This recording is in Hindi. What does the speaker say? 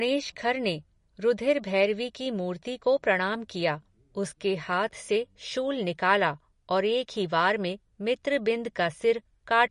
गणेशखर ने, रुधिरभैरवी की मूर्ति को प्रणाम किया, उसके हाथ से, शूल निकाला, और एक ही वार में, मित्रबिंद का सिर, काट